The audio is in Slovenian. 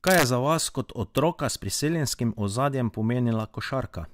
Kaj je za vas kot otroka s priseljenskim ozadjem pomenila košarka?